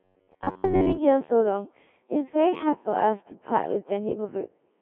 after living here so long it is very hard for us to part with the neighbourhood